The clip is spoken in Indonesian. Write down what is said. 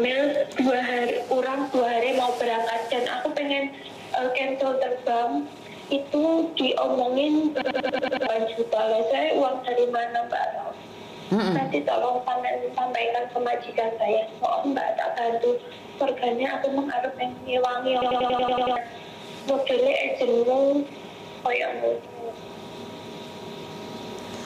dua hari kurang dua hari mau berangkat dan aku pengen uh, cancel terbang itu diomongin 8 juta lah saya uang dari mana mbak Rau? Mm-hmm. Nanti tolong panen, sampaikan ke majikan saya, mohon mbak tak bantu. Surganya aku mengharap yang ngewangi Modelnya ejenmu, eh, koyangmu